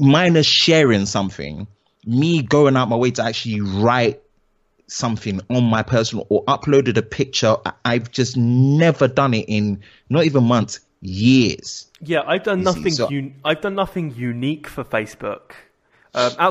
minus sharing something me going out my way to actually write something on my personal or uploaded a picture. I've just never done it in not even months, years. Yeah, I've done nothing. So, un- I've done nothing unique for Facebook. Um,